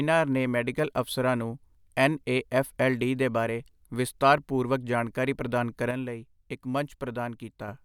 ਨੇ ਮੈਡੀਕਲ ਅਫ਼ਸਰਾਂ ਨੂੰ N A F L D ਦੇ ਬਾਰੇ ਵਿਸਤਾਰਪੂਰਵਕ ਜਾਣਕਾਰੀ ਪ੍ਰਦਾਨ ਕਰਨ ਲਈ ਇੱਕ ਮੰਚ ਪ੍ਰਦਾਨ ਕੀਤਾ।